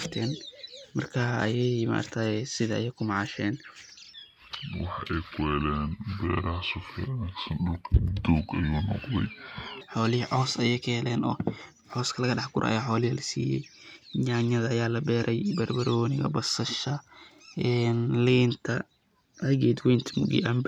saarteen, marka ayagi sidaas ayeey kumacasheen, wax ayeey kuheleen, beeraha si fican dulka doog ayuu noqde, xoolihi coos ayeey kaheleen oo cooski laga dex gure ayaa xoolihi lasiiye, nyanyada ayaa labeere, barbarooniga, basasha, liinta, geed canbada